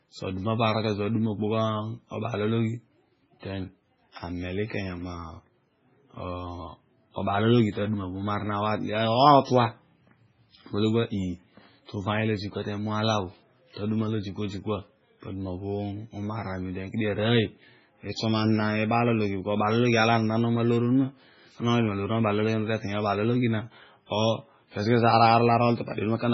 so aduma pobho arol kezo bho adume ebaaloghi den amel ikanya mobahl aloghi taduma bho umar zina bho ana tanogho madoor onuma ana onogho dio loor onuma mebaalologhi, du ana orue dio ateeny ebaaliologhi na or kezo kezo aar arol arol arolom topadi onuma kana